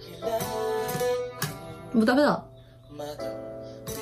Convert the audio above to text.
もうダメだ。